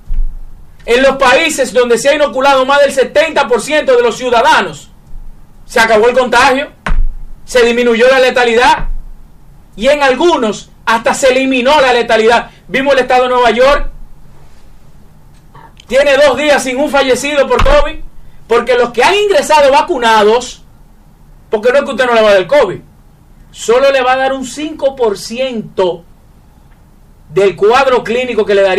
En los países donde se ha inoculado más del 70% de los ciudadanos, se acabó el contagio, se disminuyó la letalidad y en algunos hasta se eliminó la letalidad. Vimos el estado de Nueva York, tiene dos días sin un fallecido por COVID, porque los que han ingresado vacunados porque no es que usted no le va a dar el COVID. Solo le va a dar un 5% del cuadro clínico que le daría